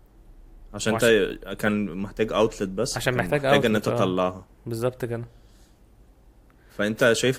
عشان انت كان محتاج اوتلت بس عشان محتاج محتاج اوتلت ان انت آه. تطلعها بالظبط كده فانت شايف